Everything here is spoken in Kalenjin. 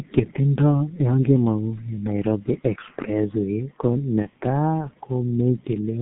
Chetindoi yon kemongunen Nairobi express way ko netai ko me chelewani